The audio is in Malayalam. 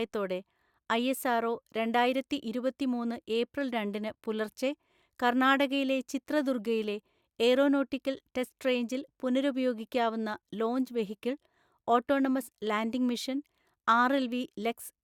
സഹായത്തോടെ ഐഎസ്ആർഒ, രണ്ടായിരത്തി ഇരുപത്തി മൂന്ന് ഏപ്രിൽ രണ്ടിന് പുലർച്ചെ, കർണാടകയിലെ ചിത്രദുർഗയിലെ എയ്റോനോട്ടിക്കൽ ടെസ്റ്റ് റേഞ്ചിൽ പുനരുപയോഗിക്കാവുന്ന launch vehicle, autonomous landing mission RLV Lex